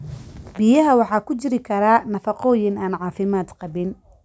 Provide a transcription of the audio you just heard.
Biyaha waxaa ku jiri kara nafaqooyin aan caafimaad qabin.